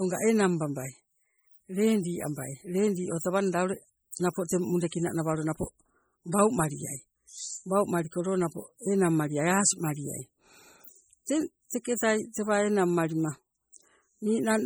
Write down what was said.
oga enangbabai ledi ambai, ledi o tawanda ule napo teng mudekina nawalo napo wau maliai, wau malikolo napo enangmaliai asimaliai. Teng teketai tewa enangmalima ninang